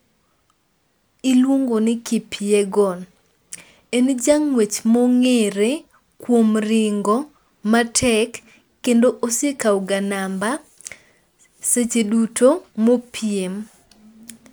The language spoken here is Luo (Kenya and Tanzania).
iluongo ni Kipyegon. En jang'wech mong'ere kuom ringo matek kendo osekawoga namba seche duto mopiem.